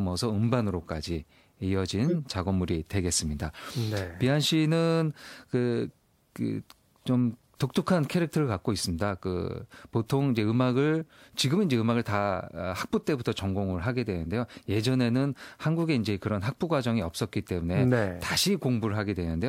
다듬어서 음반으로까지 이어진 작업물이 되겠습니다. 네. 비안 씨는 그좀 그, 그 독특한 캐릭터를 갖고 있습니다. 그 보통 이제 음악을 지금은 이제 음악을 다 아, 학부 때부터 전공을 하게 되는데요. 예전에는 한국에 이제 그런 학부 과정이 없었기 때문에 네. 다시 공부를 하게 되는데요.